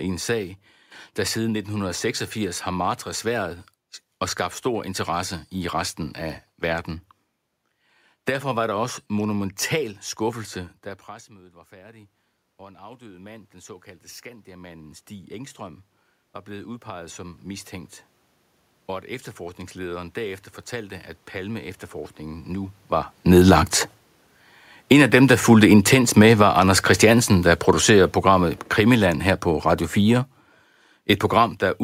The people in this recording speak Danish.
i en sag, der siden 1986 har martret sværet og skabt stor interesse i resten af verden. Derfor var der også monumental skuffelse, da pressemødet var færdig, og en afdød mand, den såkaldte Skandiamanden Stig Engstrøm, var blevet udpeget som mistænkt. Og at efterforskningslederen derefter fortalte, at Palme-efterforskningen nu var nedlagt. En af dem, der fulgte intens med, var Anders Christiansen, der producerer programmet Krimiland her på Radio 4. Et program, der